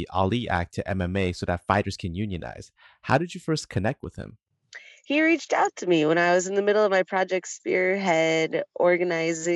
Ali Act to MMA so that fighters can unionize. How did you first connect with him? He reached out to me when I was in the middle of my project Spearhead organizing